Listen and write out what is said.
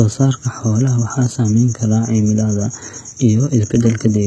Wax-soo-saarka xoolaha waxaa saamayn kara cimilada iyo is-beddelka